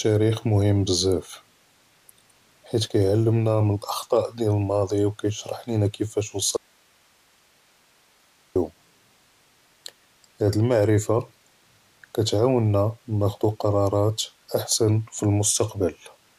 אֶלְתַּארִיך מֻהִימּ בְּזַאף, חֵית כּיַעְלְּמְנַא מִן אַלְאַחְטָאוֹ דִיַאל אֶלְמָאדִי וּכּיַשְרַח לִינַא כִּיףַאש וְصַּלְנَا לְיוֹם, הַדּ מַעְרִפַה כּתְעַאוּנַא נָאכְחוּ קְרַרַאת אַחְסَن פִּלְמוּסְתַקְבַּל.